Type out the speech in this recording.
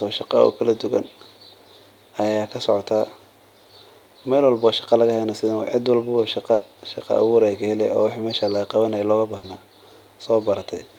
walbo shaqa ayuu kahelaya.